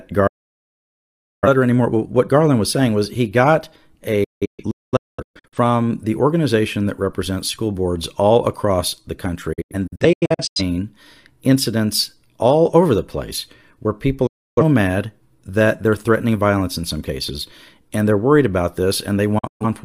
Garland, letter anymore. what Garland was saying was he got a letter from the organization that represents school boards all across the country, and they have seen incidents all over the place where people mad that they're threatening violence in some cases. And they're worried about this, and they want law